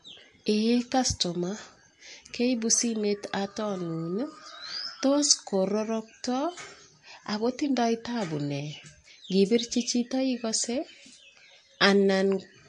Kastomayat, keibu simet ne nee, tos tindoi tabu nee ak tos ngipirte ikasei anan